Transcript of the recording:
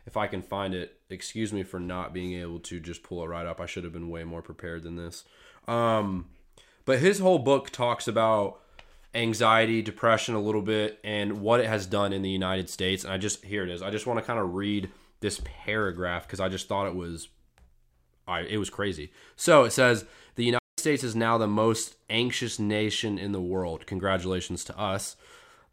if I can find it. Excuse me for not being able to just pull it right up. I should have been way more prepared than this. Um, but his whole book talks about anxiety, depression a little bit, and what it has done in the United States. And I just, here it is. I just want to kind of read this paragraph because I just thought it was, I, it was crazy. So it says, the United States is now the most anxious nation in the world. Congratulations to us.